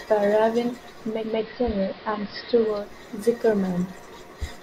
by Raven Metzner and Stuart Zicherman.